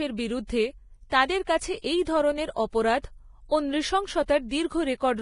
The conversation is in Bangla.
বিরুদ্ধে তাদের কাছে এই ধরনের অপরাধ ও নৃশংসতার দীর্ঘ রেকর্ড